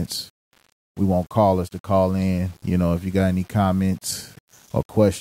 minutes, we want callers to call in. You know, if you got any comments or